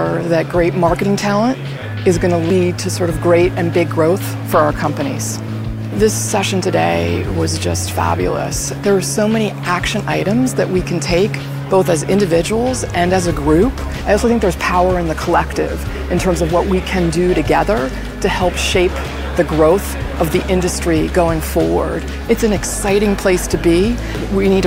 that great marketing talent is going to lead to sort of great and big growth for our companies. This session today was just fabulous. There were so many action items that we can take both as individuals and as a group. I also think there's power in the collective in terms of what we can do together to help shape the growth of the industry going forward. It's an exciting place to be. We need to